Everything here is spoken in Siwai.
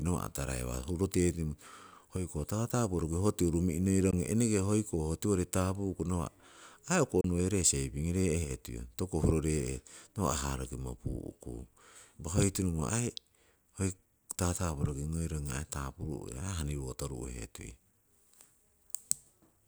nawa' taraiwanno huretimo, hoiko tatapu roki ho tiuru mi'noirongi eneke hoiko ho tiwori tapuku nawa' aii o'konoreiyo ree seipi ngorehetuiyong toku urorehe, nawa' harokimo puukung, impah oi tiromoh aii tatapu roki ngoirongi tapuruhe aii haniwo toruhetuiyon.